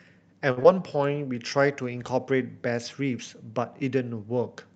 at one point we tried to incorporate bass riffs but it didn't work